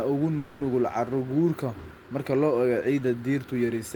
uga nugul carro-guurka marka loo eego ciidda dhirtu qarisay.